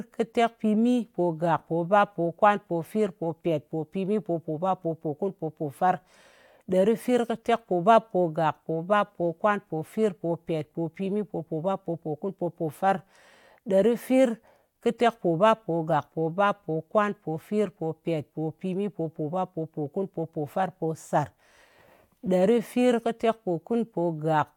Ɗerifirkɨtekpimipogak, pobap, pokwan, pofir, popet, popimi, popobap, popokun, popofar. Ɗerifirkɨtekpobappogak, pobap, pokwan, pofir, popet, popimi, popobap, popokun, popofar. Ɗerifirkɨtekpobappogak, pobap, pokwan, pofir, popet, popimi, popobap, popokun, popofar, posar. Ɗerifirkɨtekpokunpo